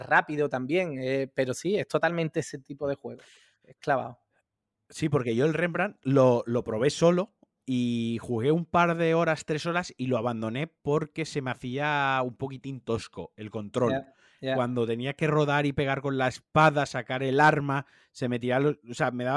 rápido también. Eh, pero sí, es totalmente ese tipo de juego. Es clavado. Sí, porque yo el Rembrandt lo, lo probé solo y jugué un par de horas, tres horas y lo abandoné porque se me hacía un poquitín tosco el control. Cuando tenía que rodar y pegar con la espada, sacar el arma, se me o sea, me daba